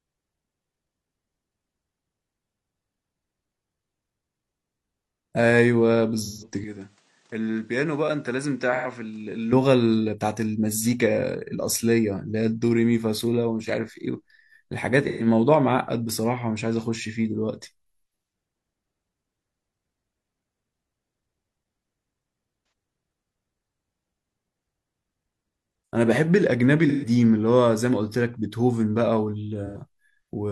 ايوه بالظبط كده البيانو بقى انت لازم تعرف ال- اللغه ال- بتاعت المزيكا الاصليه اللي هي الدو ري مي فا صول لا ومش عارف ايه الحاجات الموضوع معقد بصراحه ومش عايز اخش فيه دلوقتي انا بحب الاجنبي القديم اللي هو زي ما قلت لك بيتهوفن بقى وال-